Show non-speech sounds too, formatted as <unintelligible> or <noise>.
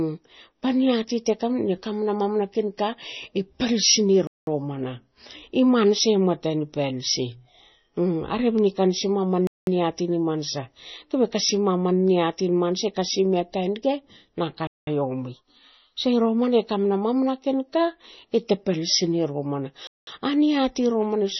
ba niati te <unintelligible> kamna maman a ken ka e tapalsi ni romana. i manse muata ni palsi. <hesitation> a rebni kansima man niati ni mansa kbe ka sima kaniga na ka yomi. so i romane kamna mamna ken ka etapalisna romana. A niati ni roamana e